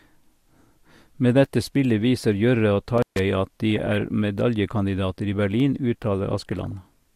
Med dette spillet viser Jørre og Tarjei at de er medaljekandidater i Berlin, uttaler Askeland.